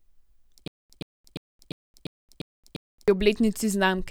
obletnici znamke?